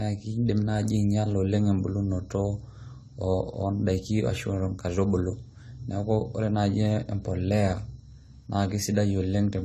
naake idim nai ainyala oleng' embulunoto o ndaiki ashu a nkaitubulu, neeku ore naei embolea naake sidai oleng' te